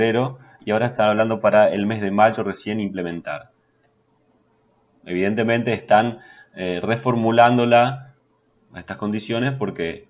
febrero y ahora están hablando para el mes de mayo recién implementar. Evidentemente están eh, reformulándola a estas condiciones porque